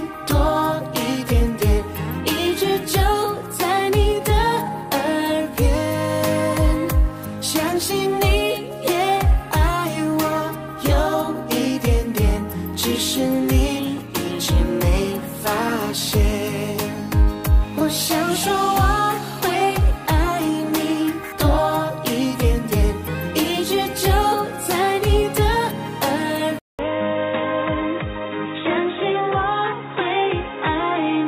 多一点点，一直就在你的耳边。相信你也爱我有一点点，只是。